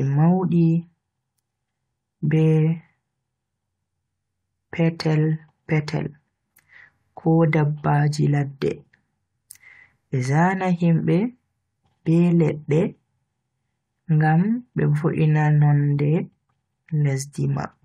maudi be petel -petel ko dabbaji ladde. Be zana himbe be ledde ngam be voina nonde lesdi mabbe.